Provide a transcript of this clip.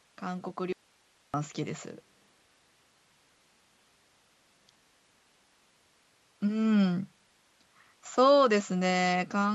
韓国番好きです。うん。そうですね。韓